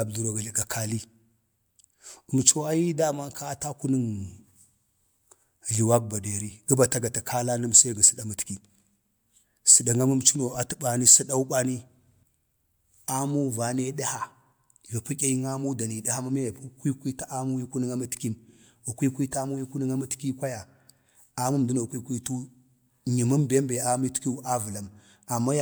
gabdəro g kali, əmai nai dama kaka ətlatə akunən tluwag baderi, kag gəta kalanəm se gə səda əmtki, sədən aməmcəno atə bani səadau bani amu va nee dəla, ya pədyayən amu dani amii ma ya kwikwitan amuu ii kunən amətkim, gə kwikwitaəmuu ii kunəg amətki, kwaya aməmdən nyiməm bem be amətki avəlam, amma ya